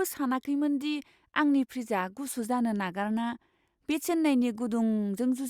सानाखैमोन दि आंनि फ्रिजआ गुसु जानो नागारना बे चेन्नाईनि गुदुंजों